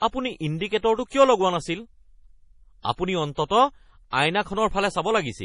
আপুনি ইণ্ডিকেটৰটো কিয় লগোৱা নাছিল? আপুনি অন্ততঃ আইনাখনৰ ফালে চাব লাগিছিল।